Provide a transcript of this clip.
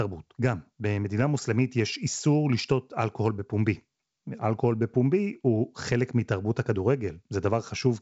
התרבות. גם, במדינה מוסלמית יש איסור לשתות אלכוהול בפומבי. אלכוהול בפומבי הוא חלק מתרבות הכדורגל, זה דבר חשוב